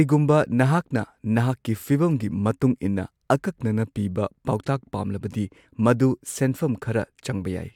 ꯀꯔꯤꯒꯨꯝꯕ ꯅꯍꯥꯛꯅ ꯅꯍꯥꯛꯀꯤ ꯐꯤꯚꯝꯒꯤ ꯃꯇꯨꯡ ꯏꯟꯅ ꯑꯀꯛꯅꯅ ꯄꯤꯕ ꯄꯥꯎꯇꯥꯛ ꯄꯥꯝꯂꯕꯗꯤ, ꯃꯗꯨ ꯁꯦꯟꯐꯝ ꯈꯔ ꯆꯪꯕ ꯌꯥꯏ꯫